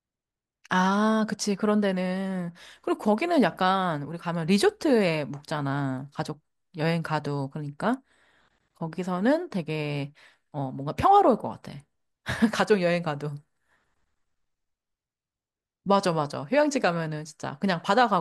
아, 그치. 그런 데는. 그리고 거기는 약간, 우리 가면 리조트에 묵잖아. 가족 여행 가도. 그러니까. 거기서는 되게, 어, 뭔가 평화로울 것 같아. 가족 여행 가도. 맞아, 맞아. 휴양지 가면은 진짜 그냥 바다 가고